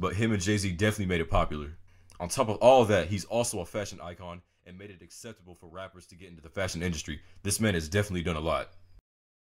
but him and Jay Z definitely made it popular. On top of all of that, he's also a fashion icon and made it acceptable for rappers to get into the fashion industry. This man has definitely done a lot.